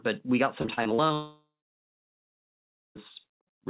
but we got some time alone was